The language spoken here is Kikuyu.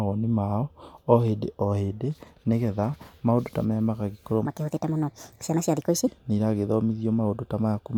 mawoni mao o hindi o hindi nĩgetha, maũndũ ta maya magagĩkorwo makĩhũthĩte mũno. Ciana cia thiku ici nĩ iragĩthomithio maũndũ ta maya kuuma